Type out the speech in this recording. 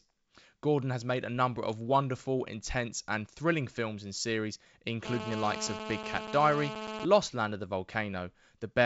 Gordon has made a number of wonderful, intense, and thrilling films and series, including the likes of Big Cat Diary, Lost Land of the Volcano, The Bear